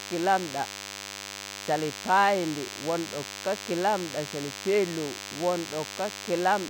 ki Lambɗa Sali payindi. won ɗok ka ki Lambɗa Sali pelou. won ɗok ka ki Lambɗa